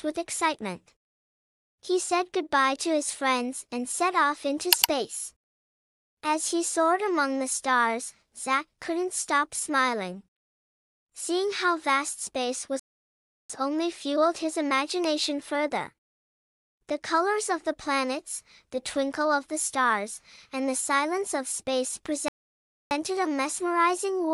with excitement. He said goodbye to his friends and set off into space. As he soared among the stars, Zack couldn't stop smiling. Seeing how vast space was only fueled his imagination further. The colors of the planets, the twinkle of the stars, and the silence of space presented a mesmerizing